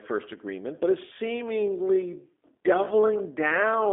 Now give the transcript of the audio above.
first agreement, but is seemingly doubling down